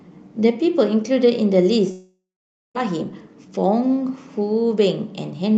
the people included in the list Ibrahim Fong Hoe Beng and Henry